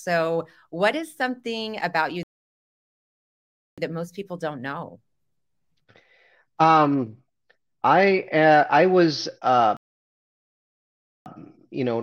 so what is something about you that most people don't know um, i uh, i was uh, you know